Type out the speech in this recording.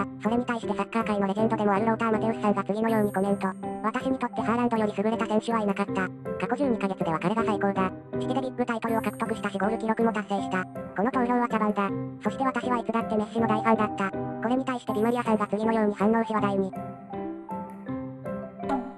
それに対してサッカー界のレジェンドでもあるローター・マテウスさんが次のようにコメント。私にとってハーランドより優れた選手はいなかった。過去12ヶ月では彼が最高だ。式でビッグタイトルを獲得したしゴール記録も達成した。この投票は茶番だ。そして私はいつだってメッシの大ファンだった。これに対してディマリアさんが次のように反応し話題に。